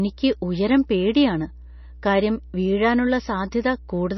എനിക്ക് ഉയരം പേടിയാണ്, കാര്യം വീഴാനുള്ള സാധ്യത